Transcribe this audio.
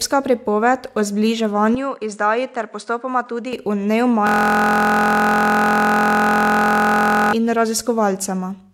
epska pripoved o zbliževanju, izdaji ter postopoma tudi o neomajnem in raziskovalcema.